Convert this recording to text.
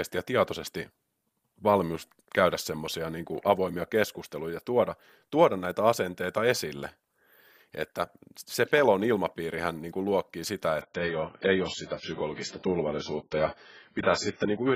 ja tietoisesti valmius käydä semmoisia niin avoimia keskusteluja ja tuoda, tuoda näitä asenteita esille. Että se pelon ilmapiirihän niin kuin luokkii sitä, että ei ole, ei ole sitä psykologista turvallisuutta ja pitäisi sitten niin kuin